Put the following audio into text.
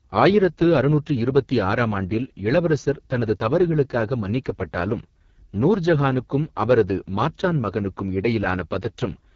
ஆயிரத்து அறுநூற்று இருபத்தி ஆறாம் ஆண்டில் இளவரசர் தனது தவறுகளுக்காக மன்னிக்கப்பட்டாலும், நூர் ஜஹானுக்கும் அவரது மாற்றான் மகனுக்கும் இடையிலான பதற்றம்